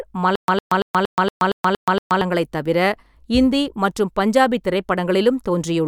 திரைப்படங்களைத் தவிர, இந்தி மற்றும் பஞ்சாபி திரைப்படங்களிலும் தோன்றியுள்ளார்.